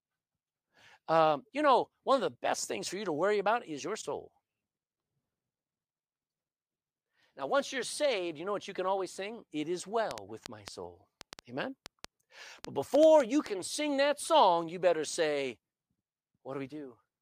Um, you know, one of the best things for you to worry about is your soul. Now, once you're saved, you know what you can always sing? It is well with my soul. Amen? But before you can sing that song, you better say, What do we do?